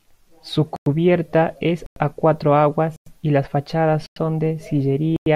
Su cubierta es a cuatro aguas y las fachadas son de sillería